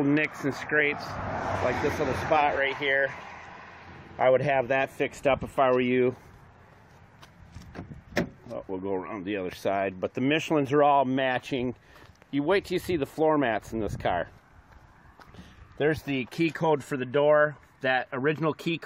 nicks and scrapes, like this little spot right here. I would have that fixed up if I were you we'll go around the other side. But the Michelins are all matching. You wait till you see the floor mats in this car. There's the key code for the door. That original key